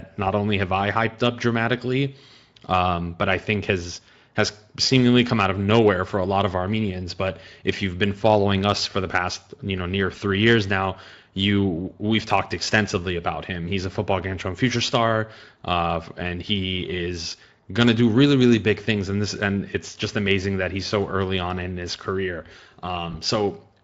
that not only have I hyped up dramatically, um, but I think has has seemingly come out of nowhere for a lot of Armenians. But if you've been following us for the past, you know, near three years now, you we've talked extensively about him. He's a football Kentron future star, uh, and he is gonna do really really big things. And this and it's just amazing that he's so early on in his career. Um, so